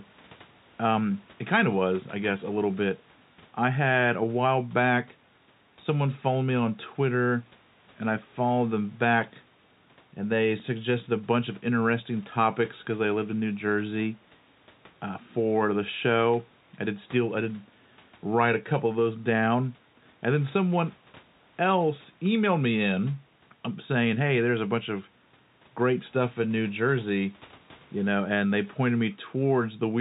Um, it kind of was, I guess, a little bit. I had a while back someone followed me on Twitter and I followed them back and they suggested a bunch of interesting topics because they lived in New Jersey uh, for the show. I did steal, I did write a couple of those down. And then someone else emailed me in um, saying, hey, there's a bunch of great stuff in New Jersey, you know, and they pointed me towards the